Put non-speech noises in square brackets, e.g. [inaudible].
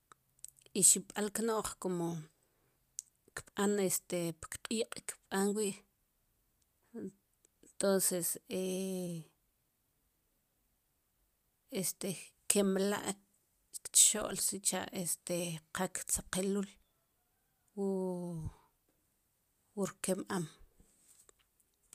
i xib'al kno'j kumo kb'an este pkq'iq' kb'an wi' entonces [hesitation] kemla' txo'l sicha'este qa ktzaqelul wu rkem am.